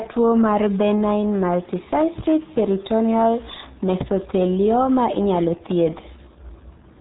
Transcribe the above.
tuwo mar benign multicystic peritoneal mesothelioma inyalo thiedh?